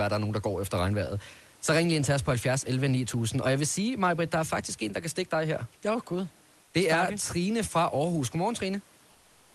være, at der er nogen, der går efter regnvejret, så ring lige ind til os på 70 11 9000. Og jeg vil sige, Majbrit, der er faktisk en, der kan stikke dig her. Ja, gud. Det er Starke. Trine fra Aarhus. Godmorgen, Trine.